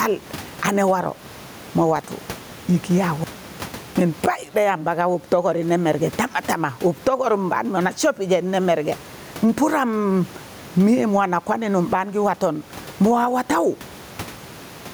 tal anị warọ ma watu ịkị yag waizị mịn payụk da yamba ka wụp togọrị ɓaan mọ na sọpị zẹ anị mẹrgẹ n pụdọm mịyẹm wana kwanịnịn baan gị watọn maga watawu